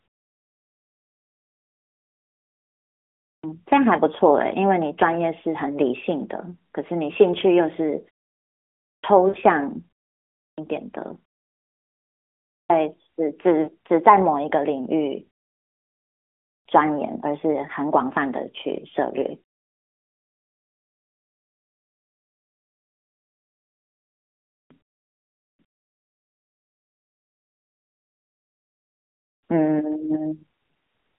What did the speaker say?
嗯，这样还不错诶，因为你专业是很理性的，可是你兴趣又是比抽象、一点的。你会只只只在某一个领域钻研，而是很广泛的去涉猎。嗯嗯，